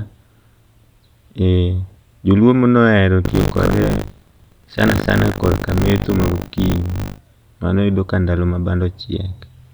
ee joluo nohero tiyo kode sana sana korka metho ma gokinyi. Mano yudo ka ndalo ma bando ochiek.